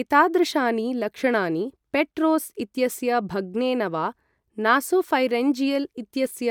एतादृशानि लक्षणानि पेट्रोस् इत्यस्य भग्नेन वा नासोफ़ैरिन्जियल् इत्यस्य